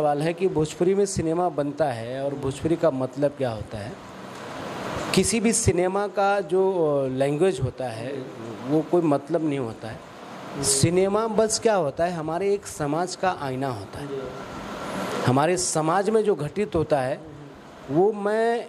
सवाल है कि भोजपुरी में सिनेमा बनता है और भोजपुरी का मतलब क्या होता है किसी भी सिनेमा का जो लैंग्वेज होता है वो कोई मतलब नहीं होता है सिनेमा बस क्या होता है हमारे एक समाज का आईना होता है हमारे समाज में जो घटित होता है वो मैं